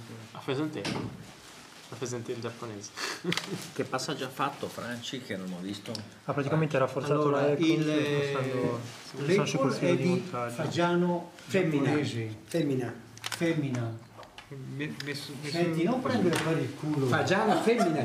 A Fesentino rappresenta il giapponese. che passaggio ha fatto Franci che non ho visto? Ha ah, praticamente rafforzato allora, la il eh, non è di, di fagiano femminile. Femmina. Femmina. Femmina messo, messo Senti, non prendere per il culo. Fa una femmina,